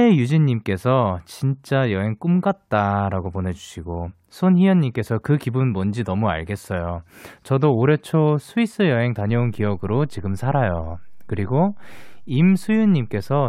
최유진님께서 진짜 여행 꿈 같다라고 보내주시고 손희연님께서 그 기분 뭔지 너무 알겠어요. 저도 올해 초 스위스 여행 다녀온 기억으로 지금 살아요. 그리고 임수윤님께서